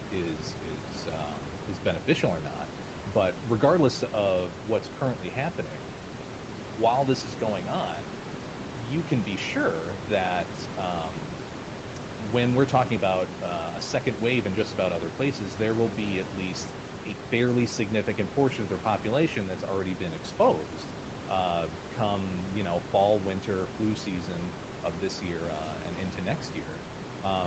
is is um, is beneficial or not. But regardless of what's currently happening, while this is going on, you can be sure that um, when we're talking about uh, a second wave in just about other places, there will be at least a fairly significant portion of their population that's already been exposed. Uh, come you know fall, winter, flu season of this year uh, and into next year.